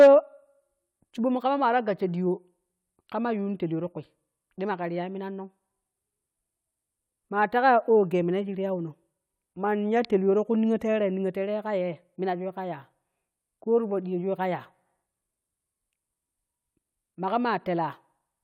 diyo shebo mu kama ma ta gasho di yo kama yu telyo ti ku ma ke reya minan no ma te ka ya oh gei mina ye ni reyo won man ya tefto ti ku niyo tere ma niyo kere ka ya mena te ko ya kofo diyooju ka ya ma ke ma tela